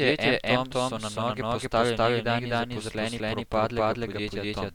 Podjetje M Tom so na noge postavili nekdanji zaposleni propadlega podjetja